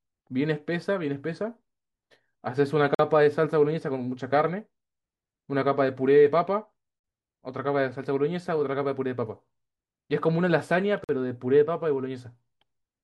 bien espesa, bien espesa. Haces una capa de salsa boloñesa con mucha carne, una capa de puré de papa, otra capa de salsa boloñesa, otra capa de puré de papa. Y es como una lasaña, pero de puré de papa y boloñesa.